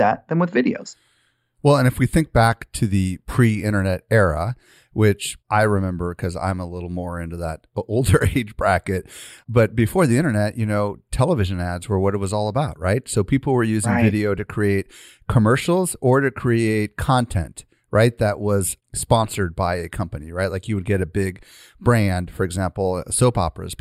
that than with videos. Well, and if we think back to the pre internet era, which I remember because I'm a little more into that older age bracket, but before the internet, you know, television ads were what it was all about, right? So people were using right. video to create commercials or to create content right? That was sponsored by a company, right? Like you would get a big brand, for example, soap operas.